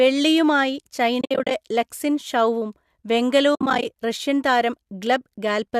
വെള്ളിയുമായി ചൈനയുടെ ലക്‌സിൻ ഷൗവും വെങ്കലവുമായി റഷ്യൻ താരം ഗ്ലെബ് ഗാൽപെറിനും